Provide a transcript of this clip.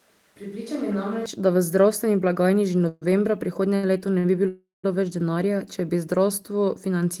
Prepričan je namreč, da v zdravstveni blagajni že novembra prihodnje leto ne bi bilo več denarja, če bi zdravstvo financirali